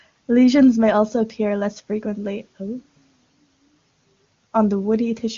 Lesions may also appear less frequently on the woody tissues